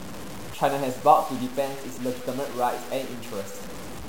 China has vowed to defends its legitimate rights and interests